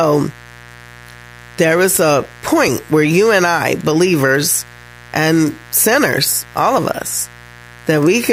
So there is a point where you and I, believers and sinners, all of us, that we